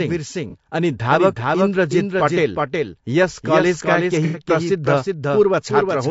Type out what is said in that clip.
जगवीर सिंह अनि धावक इन्द्रजित पटेल यस कलेजका केही प्रसिद्ध पूर्व छात्र